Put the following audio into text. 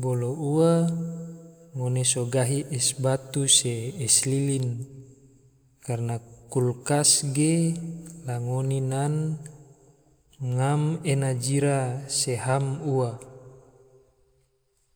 bolo ua ngone so gahi es batu se es lilin. karna kulkas ge la ngona na ngam ena jira se ham ua